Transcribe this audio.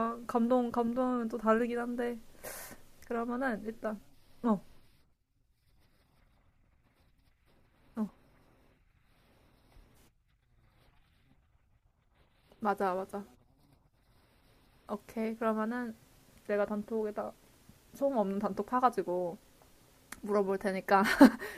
감동, 감동은 또 다르긴 한데. 그러면은 일단, 어, 어. 맞아, 맞아. 오케이. 그러면은 내가 단톡에다 소음 없는 단톡 파가지고 물어볼 테니까.